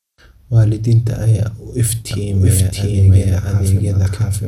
Waalidiinta ayaa u iftiiminaya adeegyada caafimaadka.